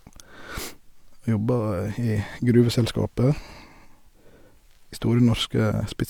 Jobba i gruveselskapet, i Store Norske